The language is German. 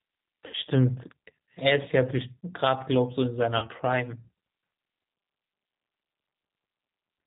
bestimmt, er ist ja gerade, glaub so in seiner Prime.